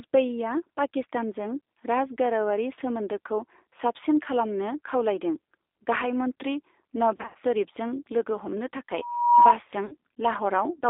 भाजपेयीआ पाकिस्तानजों राज गारावारि सोमोन्दोखौ साबसिन खालामनो खावलायदों, गाहाय मन्थ्रि नभाज शरीफजों लोगो हमनो थाखाय बासजों लाह'राव